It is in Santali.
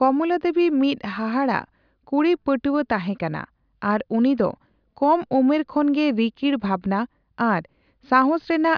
ᱠᱚᱢᱞᱟᱫᱮᱣᱵᱤ ᱢᱤᱫ ᱦᱟᱦᱟᱲᱟᱜ ᱠᱩᱲᱤᱯᱟᱹᱴᱣᱟᱹ ᱛᱟᱦᱮᱸ ᱠᱟᱱᱟ ᱟᱨ ᱩᱱᱤᱫᱚ ᱠᱚᱢ ᱩᱢᱮᱨ ᱠᱷᱚᱱ ᱜᱮ ᱨᱤᱠᱤᱲ ᱵᱷᱟᱵᱱᱟ ᱟᱨ ᱥᱟᱦᱚᱥ ᱨᱮᱱᱟᱜ